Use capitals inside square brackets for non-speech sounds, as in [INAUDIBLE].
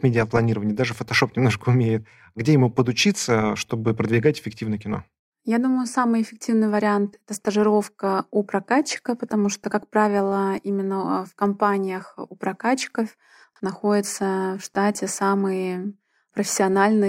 медиапланирование, даже Photoshop [LAUGHS] немножко умеет. Где ему подучиться, чтобы продвигать эффективное кино? Я думаю, самый эффективный вариант — это стажировка у прокатчика, потому что, как правило, именно э, в компаниях у прокатчиков находятся в штате самые профессиональные